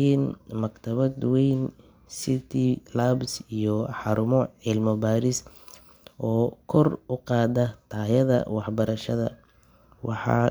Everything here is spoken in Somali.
yihiin maktabad weyn, ICT labs, iyo xarumo cilmi baaris oo kor u qaada tayada waxbarashada. Waxaa